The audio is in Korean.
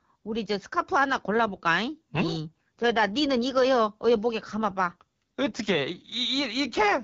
우리 저 스카프 하나 골라볼까 응? 이. 저나 니는 이거요 어여 목에 감아봐 어떻게 이, 이, 이렇게